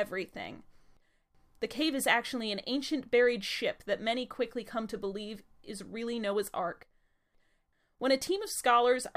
everything. The cave is actually an ancient buried ship that many quickly come to believe is really Noah's Ark. When a team of scholars,